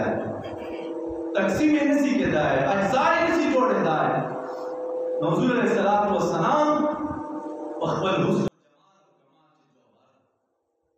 ہے تقسیم یعنی انسی کے دائے اجزائے یعنی انسی جوڑے دائے نوزول علیہ السلام و سلام اخبر حسن و جمال و کمال چھے جو عبارت